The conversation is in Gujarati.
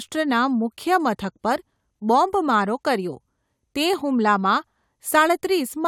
રાષ્ટ્રના મુખ્યમથક પર બોમ્બમારો કર્યો. તે હુમલામાં સાડત્રીસ